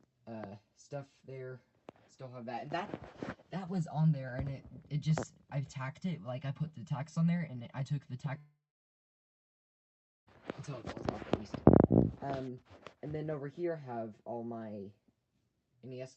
uh, stuff there. Still have that. That that was on there, and it, it just, I tacked it. Like, I put the tacks on there, and it, I took the tacks Until it falls off, at least. Um, and then over here I have all my NES